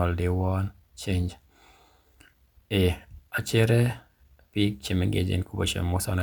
aldewon change . Eiy achere biik che mengechen koboisie muswagnatet